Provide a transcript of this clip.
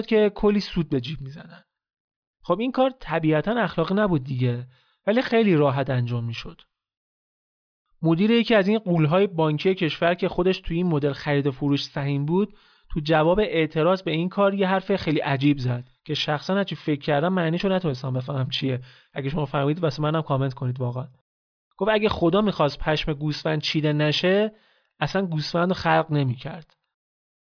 که کلی سود به جیب میزدن خب این کار طبیعتا اخلاقی نبود دیگه ولی خیلی راحت انجام میشد مدیر یکی از این قولهای بانکی کشور که خودش توی این مدل خرید و فروش سهیم بود تو جواب اعتراض به این کار یه حرف خیلی عجیب زد که شخصا هرچی فکر کردم معنیشو نتونستم بفهمم چیه اگه شما فهمیدید واسه منم کامنت کنید واقعا گفت اگه خدا میخواست پشم گوسفند چیده نشه اصلا گوسفند رو خلق نمیکرد